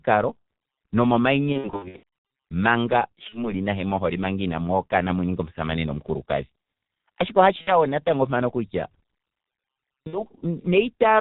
momikalo nomiinyengoge manga sho muli nahe mohole manga inamu hokana muninge omusamane nomukulukadhi, ashike oha tshiya natango mpano kutya neyitaalo